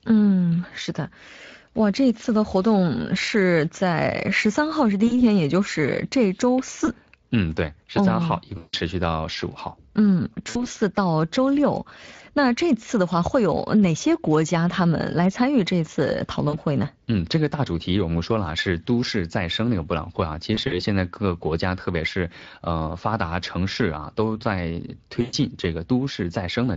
嗯，是的，哇，这次的活动是在十三号是第天，也就是这周四。嗯，对。十三号一持续到十五号，嗯，四到周六。那这次的话会有哪些国家他们来参与这次讨论会呢？嗯，这个大主题我们说了啊，是都市再生那个博览会啊。其实现在各个国家，特别是呃发达城市啊，都在推进这个都市再生的